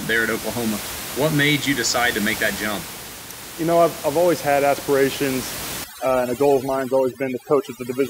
there at Oklahoma. What made you decide to make that jump? You know, I've, I've always had aspirations, uh, and a goal of mine has always been to coach at the Division